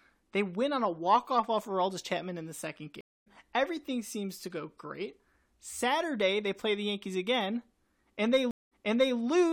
They win on a walk-off off Aroldis Chapman in the second game. Everything seems to go great. Saturday, they play the Yankees again, and they lose